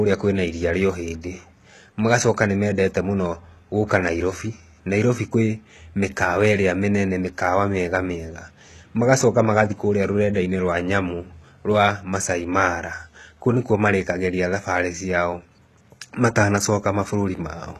kũrĩa kwĩna Iria Rĩa Ũhĩndĩ. Magacoka nĩ meendete mũno gũka Nairobi. Nairobi kwĩ mĩkawa ĩrĩa mĩnene, mĩkawa mĩega mĩega. Magacoka magathiĩ kũrĩa rũrenda-inĩ rwa nyamũ rwa Maasai Mara, kũu nĩkuo marĩkagĩria thabarĩ ciao matanacoka mabũrũri mao.